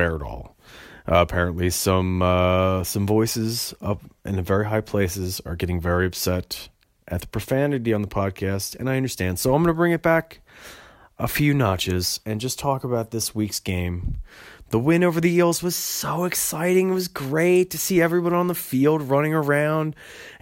at all. Uh, apparently, some uh, some voices up in the very high places are getting very upset at the profanity on the podcast, and I understand. So I'm going to bring it back a few notches and just talk about this week's game the win over the Eels was so exciting. It was great to see everyone on the field running around